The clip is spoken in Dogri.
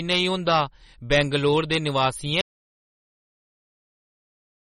नेईं होंदा! बैंगलोर दे नवासियें